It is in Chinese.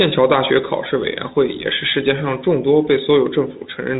桥大学考试委员会也是世界上众多的被所有政府承认